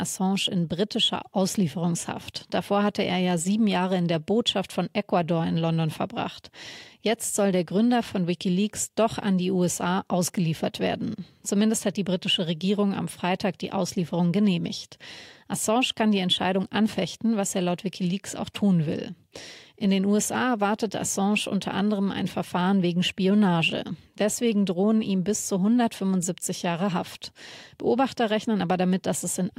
Assange in britischer Auslieferungshaft. Davor hatte er ja sieben Jahre in der Botschaft von Ecuador in London verbracht. Jetzt soll der Gründer von Wikileaks doch an die USA ausgeliefert werden. Zumindest hat die britische Regierung am Freitag die Auslieferung genehmigt. Assange kann die Entscheidung anfechten, was er laut Wikileaks auch tun will. In den USA wartet Assange unter anderem ein Verfahren wegen Spionage. Deswegen drohen ihm bis zu 175 Jahre Haft. Beobachter rechnen aber damit, dass es in